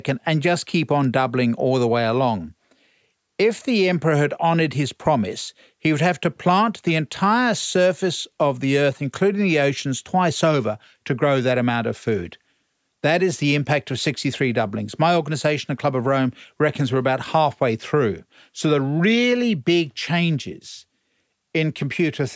and just keep on doubling all the way along. If the emperor had honored his promise, he would have to plant the entire surface of the earth, including the oceans, twice over to grow that amount of food. That is the impact of 63 doublings. My organization, the Club of Rome, reckons we're about halfway through. So the really big changes in computer